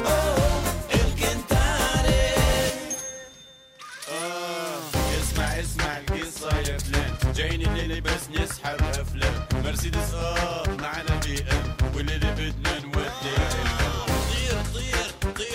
يا فلان جايين الليلة بس نسحب افلام مرسيدس اه معنا بي ام والليلة بدنا نودي طير طير طير